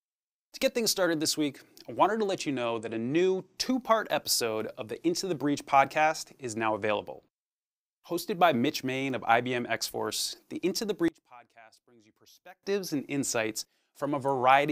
To get things started this week, I wanted to let you know that a new two part episode of the Into the Breach podcast is now available. Hosted by Mitch Mayne of IBM X-Force, the Into the Breach podcast brings you perspectives and insights from a variety